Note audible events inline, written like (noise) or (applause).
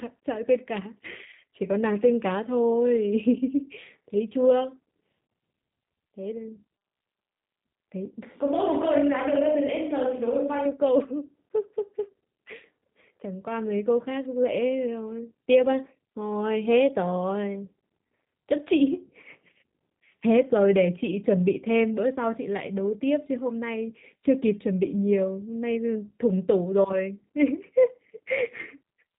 chàng tên cá chỉ có nàng tên cá thôi (laughs) thấy chưa thế thấy có mỗi một câu đánh giá được ra từ nãy đến giờ chị đố em bao nhiêu câu (laughs) chẳng qua mấy câu khác dễ rồi tiếp á thôi hết rồi chấp chị (laughs) hết rồi để chị chuẩn bị thêm bữa sau chị lại đố tiếp chứ hôm nay chưa kịp chuẩn bị nhiều hôm nay thủng tủ rồi